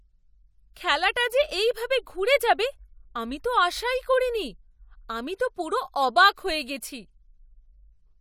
খেলাটা যে এই ভাবে ঘুরে যাবে আমি তো আশাই করিনি, আমি তো পুরো অবাক হয়ে গেছি!